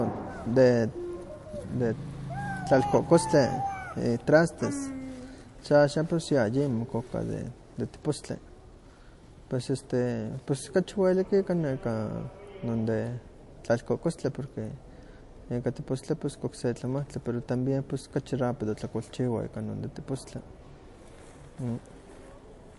de de tlalkokoztli itrastes, ps axa kok ayemo konka de de tepostli, pus este kachi welik ika neka non de tllkokostli, porque neka tepostli pus ke okse tlamahtli pero también ke kachi rápido tlakualchiwa kan no de tepostli,